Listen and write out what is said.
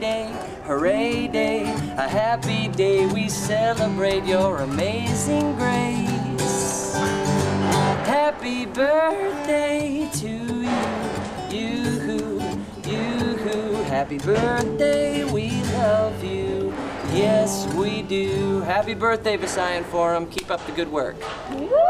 hooray day, a happy day, we celebrate your amazing grace. Happy birthday to you, you, you, happy birthday, we love you, yes we do. Happy birthday, Visayan Forum, keep up the good work.